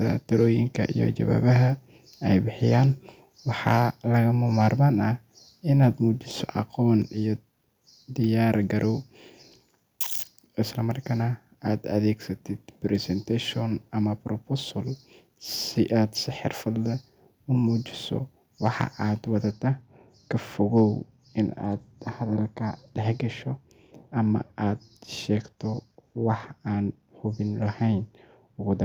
talooyinka iyo jawaabaha ay bixiyaan. Waxaa lagama maarmaan ah in aad muujiso aqoon iyo diyaar garow, isla markaana aad adeegsatid presentation ama proposal si aad si xirfad leh u muujiso waxa aad wadataa. Ka fogow in aad hadalka dhex gasho ama aad sheegto wax aan hubin lahayn. Ugu